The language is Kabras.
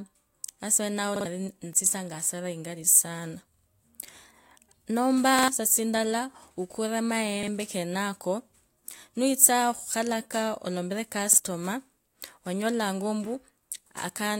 sasa wenao nda ndatsitsanga hasara ingali sana nombo tsisaa tsindala ukurire maembe kenako nwitsa khukhalako olompirekasitoma wanyolanga ombu